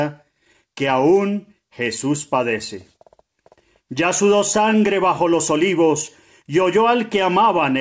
que aún Jesús padece. Ya sudó sangre bajo los olivos y oyó al que amaba